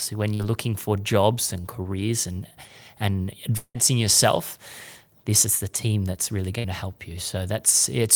obviously, when you're looking for jobs and careers and and advancing yourself, this is the team that's really going to help you. So that's it's